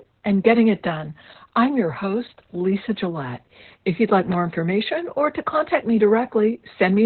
and Getting It Done. I'm your host, Lisa Gillette. If you'd like more information or to contact me directly, send me